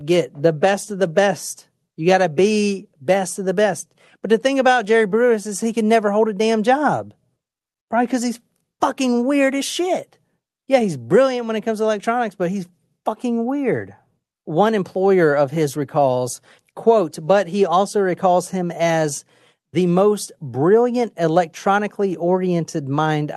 get, the best of the best. You got to be best of the best. But the thing about Jerry Brudos is he can never hold a damn job. Probably because he's fucking weird as shit. Yeah, he's brilliant when it comes to electronics, but he's fucking weird. One employer of his recalls, quote, but he also recalls him as the most brilliant electronically oriented mind